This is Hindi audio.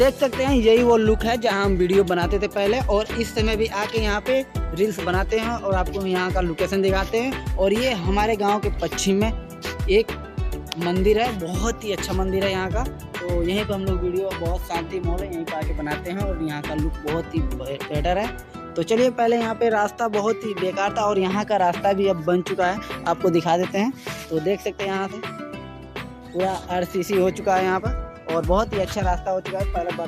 देख सकते हैं यही वो लुक है जहाँ हम वीडियो बनाते थे पहले और इस समय भी आके यहाँ पे रील्स बनाते हैं और आपको यहाँ का लोकेशन दिखाते हैं और ये हमारे गाँव के पश्चिम में एक मंदिर है बहुत ही अच्छा मंदिर है यहाँ का तो यहीं पर हम लोग वीडियो बहुत शांति माहौल है यहीं पर आके बनाते हैं और यहाँ का लुक बहुत ही बेटर है तो चलिए पहले यहाँ पे रास्ता बहुत ही बेकार था और यहाँ का रास्ता भी अब बन चुका है आपको दिखा देते हैं तो देख सकते हैं यहाँ से पूरा आर हो चुका है यहाँ पर और बहुत ही अच्छा रास्ता हो चुका है पहले